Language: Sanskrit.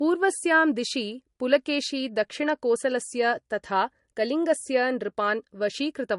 पूर्वस्यां दिशि, पुलकेशी दक्षिणकोसलस्य तथा कलिङ्गस्य नृपान् वशीकृतवान्।